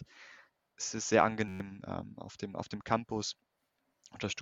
es ist sehr angenehm ähm, auf, dem, auf dem Campus. Und das